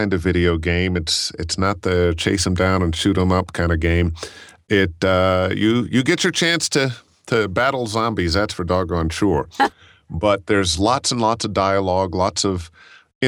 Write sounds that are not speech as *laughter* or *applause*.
of video game. It's it's not the chase them down and shoot them up kind of game. It uh, you you get your chance to to battle zombies. That's for doggone sure. *laughs* but there's lots and lots of dialogue, lots of